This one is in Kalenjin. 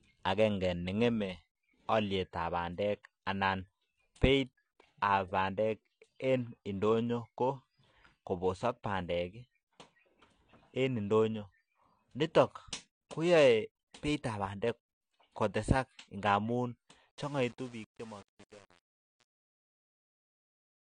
akenge ne ngeme alyetab bandek anan beitab bandek en indonyo ko kobosok bandek ii en indonyo, nitok koyoe beitab bandek kotesak ngamun changaitu piik che mokchinkei bandechoto